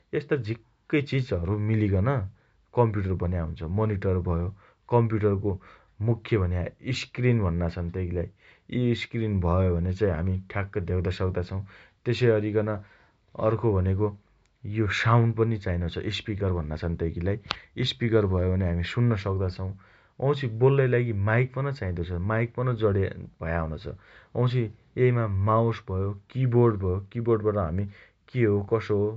यस्ता झिक्कै चिजहरु मिलिकन कम्प्युटर बन्या हुन्छ । मनिटर भयो । कम्प्युटरको मुख्य भन्या स्क्रिन भन्ना छन् तेइगीलाई । यी स्क्रिन भए भने चाइ हामी ठ्याक्क देग्द सक्दा छौं । तेसइ अरिकन अर्को भनेको यो साउण्ड पनि चाइनो छ । स्पीकर भन्ना छन् तेइगीलाई । स्पिकर भयो भने हमी सुन्न सक्ता छौं । वाउँछि बोल्लाइ लागि माइक पन चाइदोछ । माइक पन जडान भया हुनोछ । वाउँछि एइमा माउस भयो, किबोर्ड भयो, किबोर्डबट हामी के हो कसो हो